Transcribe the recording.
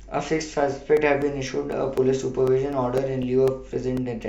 a fifth suspect has been issued a police supervision order in lieu of prison